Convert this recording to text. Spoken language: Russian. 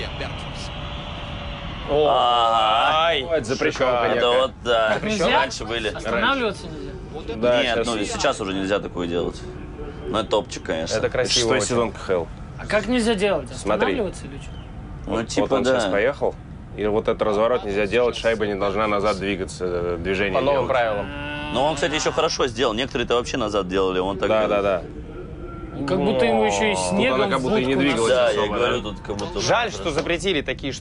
Бергфус. Ой, это запрещено, конечно. Вот, да. Запрещено? Раньше были. Останавливаться нельзя? Да, Нет, ну сейчас уже нельзя такое делать. Ну, это топчик, конечно. Это красиво Шестой сезон КХЛ. А как нельзя делать? Смотри. Останавливаться или что? Ну, типа, Вот он сейчас поехал. И вот этот разворот нельзя делать, шайба не должна назад двигаться, э, движение По новым правилам. Но ну, он, кстати, еще хорошо сделал. Некоторые-то вообще назад делали. Он так да, да, да. Как будто ему еще и снегом она как будто и не двигалась Да, я говорю, тут кому-то... Жаль, что запретили такие